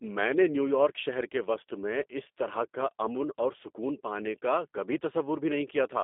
میں نے New York شہر کے وسط میں اس طرح کا امن اور سکون پانے کا کبھی تصور بھی نہیں کیا تھا!